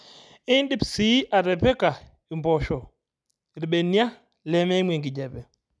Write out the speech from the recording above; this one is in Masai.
Idip sii atipika imposho irbenia lemeimu enkijape